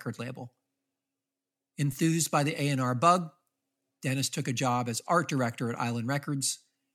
record label. Enthused by the A&R bug, Dennis took a job as art director at Island Records